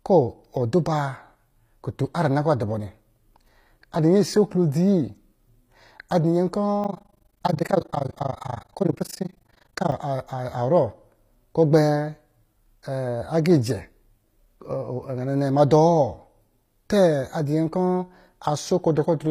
kɔ̄ duba kutu rina ‘kɔ̄ kɔ̄ adɔ mnnɔ nnɛ, a dɔ̄ nyɛ iso aklodzi? Ko wini pɛrɛ si, arɔ kɔ̄ gbɛ aga ijɛ ma dɔ? Tɛ adɔ̄ nyɛ kɔ̄ drɛ kɔ̄ dɔ̄